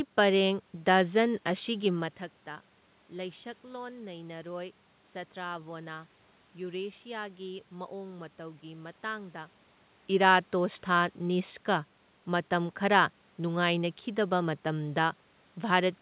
ꯄꯔꯦꯡ ꯗꯖꯟ ꯑꯁꯤꯒꯤ ꯃꯊꯛꯇ ꯂꯩꯁꯛꯂꯣꯟ ꯅꯩꯅꯔꯣꯏ ꯁꯇ꯭ꯔꯥꯕꯣꯅ ꯌꯨꯔꯦꯁꯤꯌꯥꯒꯤ ꯃꯑꯣꯡ ꯃꯇꯧꯒꯤ ꯃꯇꯥꯡꯗ ꯏꯔꯥꯇꯣꯁꯊꯅꯤꯁꯀ ꯃꯇꯝ ꯈꯔ ꯅꯨꯡꯉꯥꯏꯅꯈꯤꯗꯕ ꯃꯇꯝꯗ ꯚꯥꯔꯠꯀꯤ